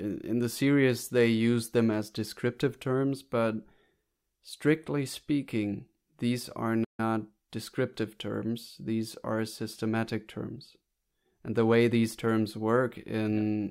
In the series, they use them as descriptive terms, but strictly speaking, these are not descriptive terms, these are systematic terms. And the way these terms work in